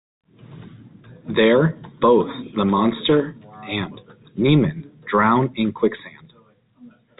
There, both the monster and Niemann drown in quicksand.